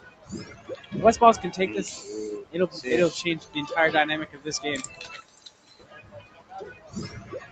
Westballz can take this. It'll it'll change the entire dynamic of this game.